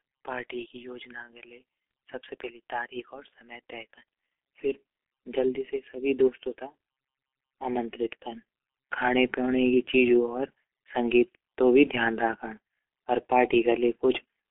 पार्टी योजना क लिए सबसे पैली तारीख और समय तैय कन। फिर जल्दी से सभी दोस्तों तै आंमत्रित कन खाणा पीणा यू चीजों और यू संगीत कू भी ध्यान रखण पार्टी कुछ